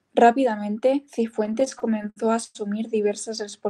Rápidamente, Cifuentes comenzó a asumir diversas